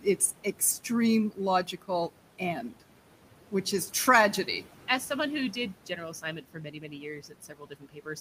its extreme logical end, which is tragedy. As someone who did general assignment for many, many years at several different papers,